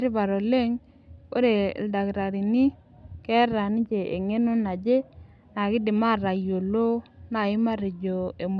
etipat oleng ore ildakitarini keeta ninche eng'eno naje naa kidim atayiolo naaji matejo